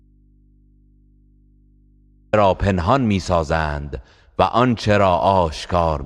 کشند را پنهان سازند و آنچه را آشکار